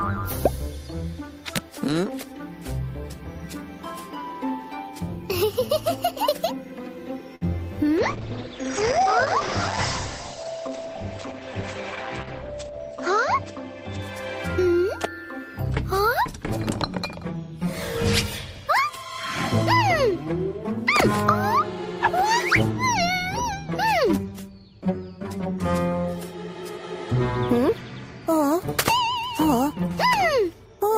Hmm?